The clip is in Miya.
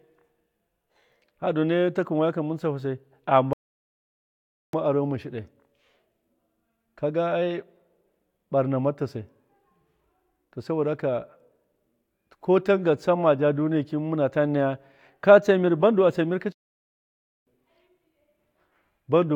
hadu nai takɨn wayakɨn mɨn tsahu sai a mban mɨmma arau mɨn shiɗai kaga ai ɓarna marta sai ko tanga tsan maja duniye ki mɨn mɨnata naya ka tsan mir ban du a tsan mirka bandu